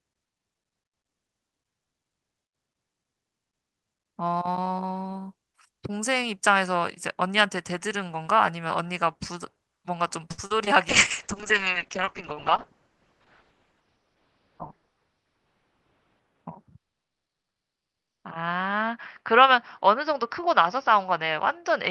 어, 동생 입장에서 이제 언니한테 대들은 건가? 아니면 언니가 부, 뭔가 좀 부조리하게 동생을 괴롭힌 건가? 어, 어. 아, 그러면 어느 정도 크고 나서 싸운 거네. 완전